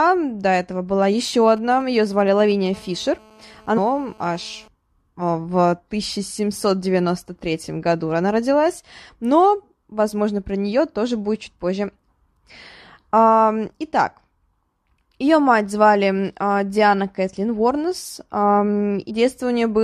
До этого была еще одна. Ее звали Лавиния Фишер. Она давно, аж а, в 1793 году она родилась, но, возможно, про нее тоже будет чуть позже Итак, ее мать звали а, Диана Кэтлин Уорнес, и детство у нее было